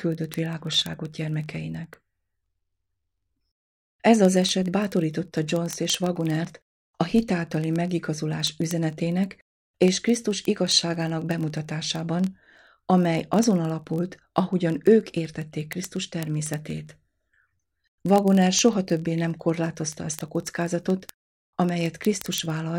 küldött világosságot gyermekeinek? Ez az eset bátorította Jones és Wagonert a hitáltali megigazulás üzenetének és Krisztus igazságának bemutatásában, amely azon alapult, ahogyan ők értették Krisztus természetét. Vagoner soha többé nem korlátozta ezt a kockázatot, amelyet Krisztus vállalt,